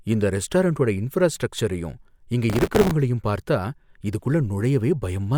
இந்த ரெஸ்டாரெண்ட்டோட இன்ஃப்ரா ஸ்ட்ரக்ச்சரையும் இங்க இருக்கறவங்களையும் பார்த்தா இதுக்குள்ள நுழையவே பயமா